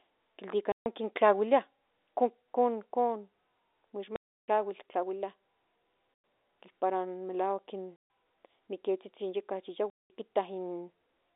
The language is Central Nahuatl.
kil nikanon kintlahuilia kon kon kishmati tlahui tlahuilia para melahuak in mikiezhizhin yeka yiyahue kijta